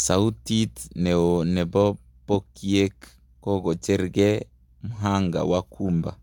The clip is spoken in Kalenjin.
Sautit neo nepo pokyiek kokojernge mhanga wakumba